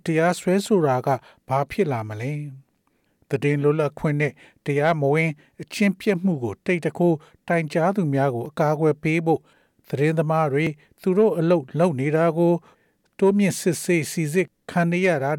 တရားစွဲဆိုတာကဘာဖြစ်လာမလဲ။သတင်းလွတ်လပ်ခွင့်နဲ့တရားမဝင်အချင်းပြတ်မှုကိုတိတ်တခိုးတိုင်ကြားသူများကိုအကာအကွယ်ပေးဖို့သတင်းသမားတွေသူတို့အလုပ်လုပ်နေတာကိုတိုးမြင့်စစ်ဆေးစီစစ်ခံရတာ